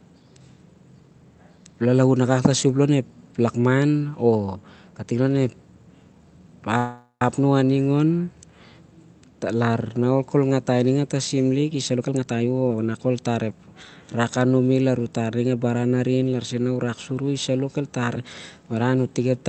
lalaun akak ting sup an lon- ep- lakman